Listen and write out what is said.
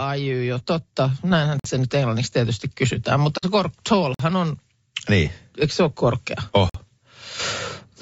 are you jo, totta. Näinhän se nyt englanniksi tietysti kysytään, mutta se kor- tallhan on... Niin. Eikö se ole korkea? Oh.